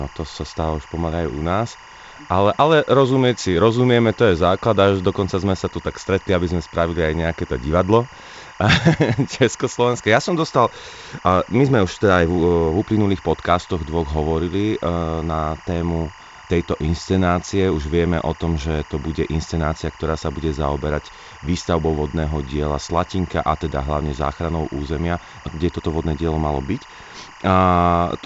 to se stává už pomaly u nás. Ale, ale rozumět si, Rozumíme to je základ, až dokonce jsme se tu tak stretli, aby jsme spravili aj nějaké to divadlo československé. Já jsem dostal, my jsme už teda aj v, v uplynulých podcastoch dvoch hovorili eh, na tému tejto inscenácie. Už vieme o tom, že to bude inscenácia, ktorá sa bude zaoberať výstavbou vodného diela Slatinka a teda hlavne záchranou územia, kde toto vodné dielo malo byť. A